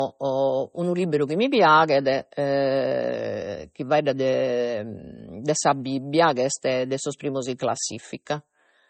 o unu libberu chi mi piaghet chi faeddat de de sa Bibbia chi est de sos primos in classifica